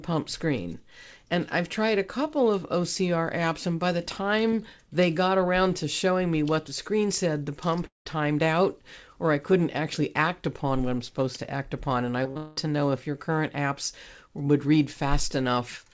pump screen. And I've tried a couple of OCR apps, and by the time they got around to showing me what the screen said, the pump timed out, or I couldn't actually act upon what I'm supposed to act upon. And I wanted to know if your current apps would read fast enough